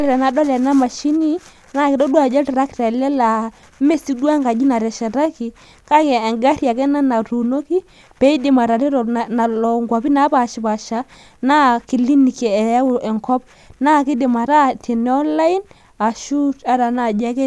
tenadol ena mashini naa kitodlu ajo ol tractor ele laa ime siduo enkaji ena nateshetaki kake egari ake ena natuunoki pee idim atareto lelo ,nalo nkuapi naapashipaasha naa, clinic eyau enkop, naa kidim ataa ene online ashu ata naaji ake